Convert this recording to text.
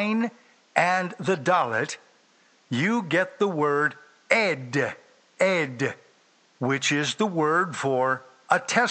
Ain and the Dalet, you get the word ed, ed, which is the word for a